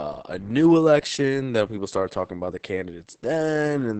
uh, a new election. Then people start talking about the candidates then, and